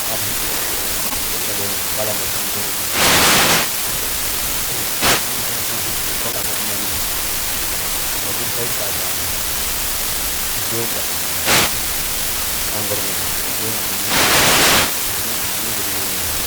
har hyellau nda vala nda tsəu ndo uya nə kənda na guilisha. a ya əngə ta nyi tseu kwa malakə ngani ma cha kai tsa. aka cho gwa. a vi nyi tagər ma cho nar nya nə njir yayi